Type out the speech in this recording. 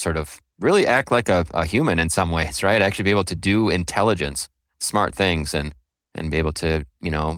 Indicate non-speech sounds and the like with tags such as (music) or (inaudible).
sort of really act like a, a human in some ways, (laughs) right? Actually be able to do intelligence, smart things and and be able to, you know,